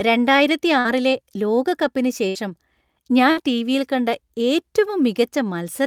രണ്ടായിരത്തിയാറിലെ ലോകകപ്പിന് ശേഷം ഞാൻ ടിവിയിൽ കണ്ട ഏറ്റവും മികച്ച മത്സരാ